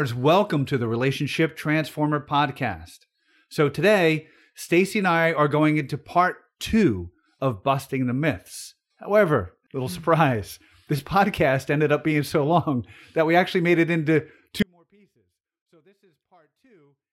welcome to the Relationship Transformer podcast. So today, Stacey and I are going into part 2 of busting the myths. However, little surprise, this podcast ended up being so long that we actually made it into two